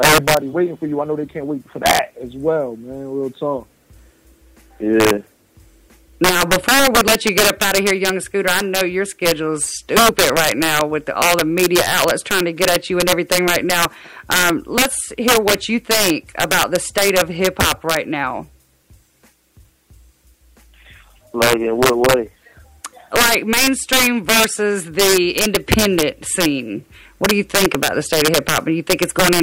everybody waiting for you, I know they can't wait for that as well, man. Real talk. Yeah. Now, before we let you get up out of here, young Scooter, I know your schedule is stupid right now with the, all the media outlets trying to get at you and everything right now. Um, let's hear what you think about the state of hip hop right now. Like, in uh, what way? Like mainstream versus the independent scene. What do you think about the state of hip hop? Do you think it's going in